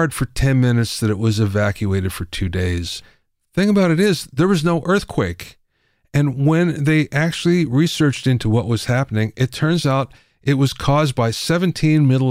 for 10 minutes that it was evacuated for two days. Thing about it is, there was no earthquake. And when they actually researched into what was happening, it turns out it was caused by 17 middle